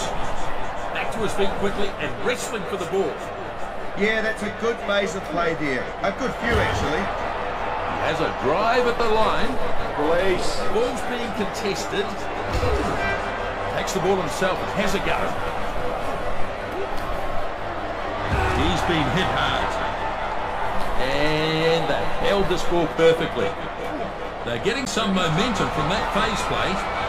Back to his feet quickly and wrestling for the ball. Yeah, that's a good phase of play there. A good few, actually. Has a drive at the line. Release. Ball's being contested. Takes the ball himself and has a go. He's been hit hard. And they held this ball perfectly. They're getting some momentum from that phase play.